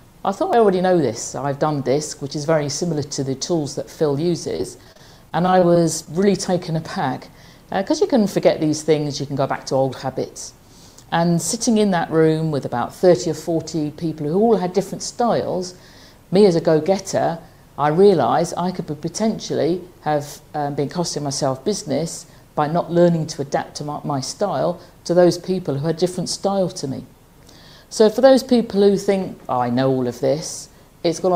I thought I already know this. I've done DISC, which is very similar to the tools that Phil uses. And I was really taken aback because uh, you can forget these things, you can go back to old habits. And sitting in that room with about 30 or 40 people who all had different styles, me as a go-getter, I realised I could potentially have um, been costing myself business by not learning to adapt to my, my style to those people who had different style to me. So for those people who think, oh, I know all of this, it's going to